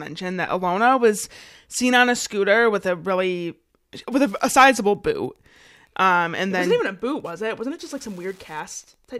mention that Alona was seen on a scooter with a really with a, a sizable boot. Um and it then wasn't even a boot, was it? Wasn't it just like some weird cast type